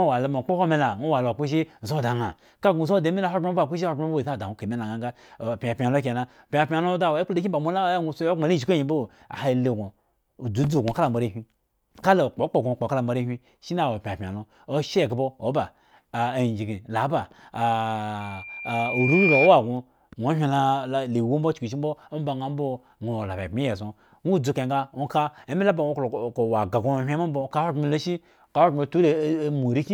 Ŋwo wo alo ma okpohwo ame la, ŋwo wo aloma kpo shi? Ŋwo wo aloma osi di ŋa ka gno si odi ŋha milo, hogbren mbo ba kposhi? Hogbren mbo ba si ada ŋwo kamilo nganga, opyapyan lo kena, pyapyan do lo awo ekpla kyin ba mola ŋwo saya gboŋ lo chuku angyi mbo hali gŋo, udzudzu kala moarehwin, kala okpo kpo gŋo kpo kala moarehwin shine awo pyapyan lo oshye eghbo oba aigyin lo aba ah ururii la woma gŋo ŋwo hyen lo la iwu mbo chukushimbo omba ŋha mbo ŋwo wo la pyapyan iyieson ŋwo dzu kahe nga ŋwo ka ema la ba ŋwo klo ka wo agah ba ŋwo ya ohyen mbombo ka hogbren lu ashi? Ka hogbren atura amo arekyin